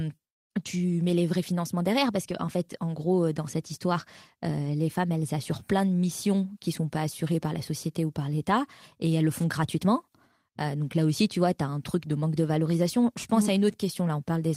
tu mets les vrais financements derrière parce que en fait en gros euh, dans cette histoire les femmes elles assurent plein de missions qui sont pas assurées par la société ou par l'État et elles le font gratuitement donc là aussi tu vois tu as un truc de manque de valorisation je pense mmh. à une autre question là on parle des